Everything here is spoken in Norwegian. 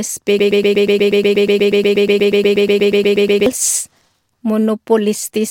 Spigseth Apples monopolistiske